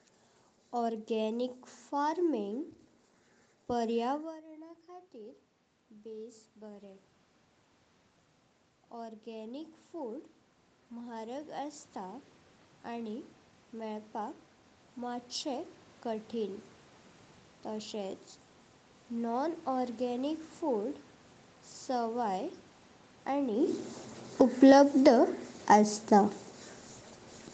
Organic farming पर्यावरण'खातीर बेस बरे। ऑर्गैनिक फूड महरग अस्तां आनी मेलपाक माट्शे कठीण, तसेंच नॉन ऑर्गैनिक फूड सवाई आनी उपलब्ध अस्तां।